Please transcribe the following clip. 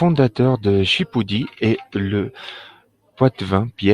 fondateur de Chipoudy est le poitevin Pierre